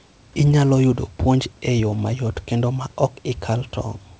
Inyalo yudo puonj e yo mayot kendo maok ikal tong'.